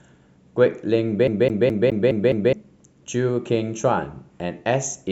Kwek Leng Beng Chew Kheng Chuan and S